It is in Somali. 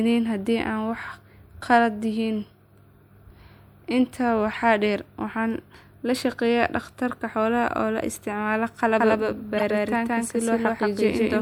digniin haddii wax ka khaldan yihiin. Intaa waxaa dheer waxaan la shaqeeyaa dhakhtar xoolaad oo isticmaala qalab baaritaan si loo xaqiijiyo in